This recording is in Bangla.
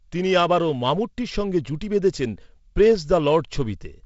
তিনি আবারও মামুট্টির সঙ্গে জুটি বেঁধেছেন প্রেজ দ্যা লর্ড ছবিতে।